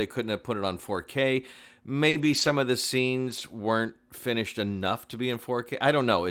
they couldn't have put it on 4K. Maybe some of the scenes weren't finished enough to be in 4K. I don't know.